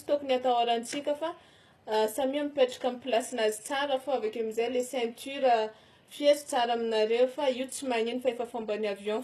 tôkony atahôrantsika fa samia mipetraka am'plasinazy tsara fa avy akeo am'zay le ceinture fehezo tsara aminareo fa io tsy magnino fa efa fomban'ny avion